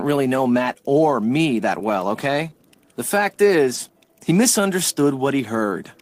really know Matt or me that well, okay? The fact is, he misunderstood what he heard.